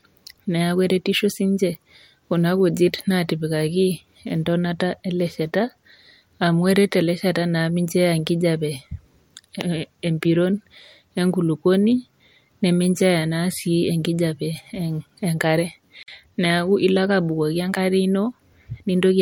neaku eretisho sii ninche kuna kujit naatipikaki entonata ele sheta, amu eret ele sheta naa mincho eyaa enkijape empiron enkulukuoni, naa incho eya naa sii enkijape enkare, neaku ilo naake abukoki enkare ino, nintoki